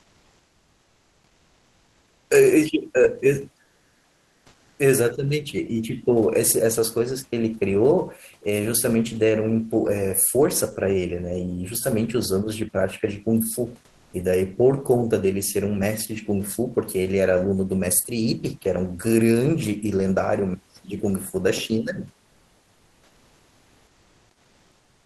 Exatamente. E, tipo, esse- essas coisas que ele criou eh, justamente deram impo- eh, força para ele, né? E justamente os anos de prática de Kung Fu. E daí, por conta dele ser um mestre de Kung Fu, porque ele era aluno do mestre Ip, que era um grande e lendário mestre de Kung Fu da China.